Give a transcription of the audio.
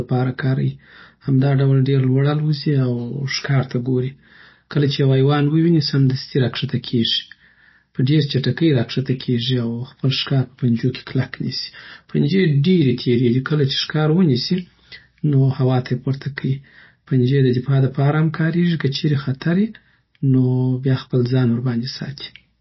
پاره کاریی همدا ډول ډېر لوړ الوزي، او ښکار ته ګوري. کله چې یو حیوان وویني، سمد دستی را کښته کیږی په ډیره چټکی را کښته کیږی اوخپل ښکار په خپلو پنجو کی کلک نیسی پنجی یی ډیری تیری دی او کله چی ښکار ونیسی هوا ته یی پورته کوی پنجې‌یې د دفاع لپاره هم کارېږي، که چیری خطر وي نو بیا خپل ځان ورباندی ساتی